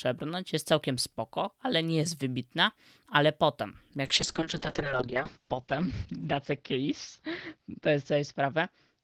przebrnąć. Jest całkiem spoko, ale nie jest wybitna, ale potem, jak się skończy ta trylogia, potem, that's a case, to jest całej sprawę,